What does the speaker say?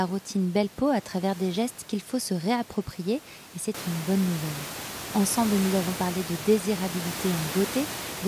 routine belle peau à travers des gestes qu'il faut se réapproprier et c'est une bonne nouvelle. Ensemble, nous avons parlé de désirabilité en beauté,